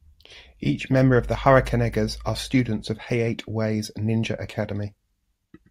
Each member of the Hurricanegers are students of Hayate Way's Ninja Academy.